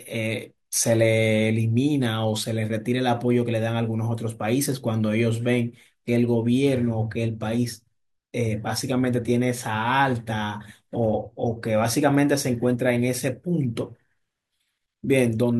eh, se le elimina o se les retira el apoyo que le dan algunos otros países cuando ellos ven que el gobierno o que el país eh, básicamente tiene esa alta o, o que básicamente se encuentra en ese punto, bien,